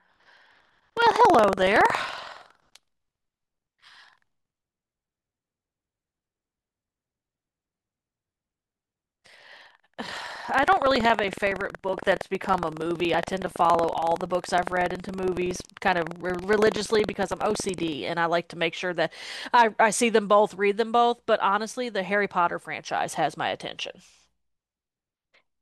Well, hello there. I don't really have a favorite book that's become a movie. I tend to follow all the books I've read into movies kind of re religiously because I'm OCD and I like to make sure that I, I see them both, read them both. But honestly, the Harry Potter franchise has my attention.